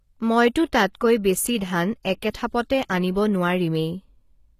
মইতো তাতকৈ বেছি ধান একে থাপতে আনিব নোৱাৰিমেই